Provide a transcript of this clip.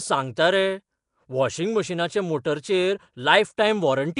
सांगता रे? वॉशिंग मशिनाच्या मोटरचेर लायफटायम वॉरंटी?